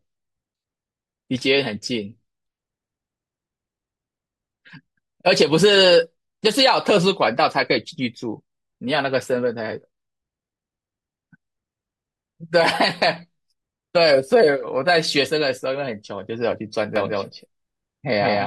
离捷运很近，而且不是就是要有特殊管道才可以去住，你要那个身份才对 对，所以我在学生的时候因为很穷，就是有去赚这种钱，哎呀、啊